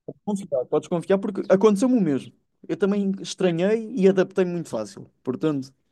Confiar, podes confiar porque aconteceu-me o mesmo. Eu também estranhei e adaptei-me muito fácil. Portanto,